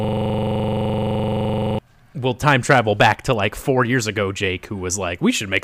don't. we'll time travel back to like four years ago, Jake, who was like, we should make